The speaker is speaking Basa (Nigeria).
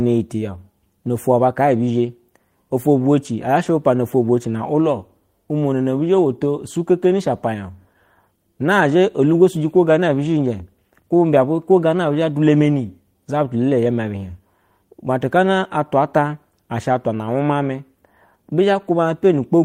yi tiya no aba ha ebi zhe oto bu weci azha shebu ofo bu wecilua, umono obawoto shukaeni shi apanya o iza zhi dogo suyi ko gana ko gana ebezhu dula meni, zabuta lele zha me be hie o matihana atwa ata she atwa na wurne ame, bizhe kuba arpa nui